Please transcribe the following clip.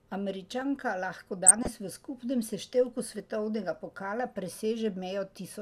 Američanka lahko danes v skupnem seštevku svetovnega pokala preseže mejo tisoč